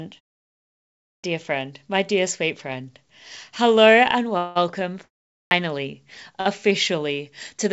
dear friend, my dear sweet friend. Hello and welcome, finally, officially, to the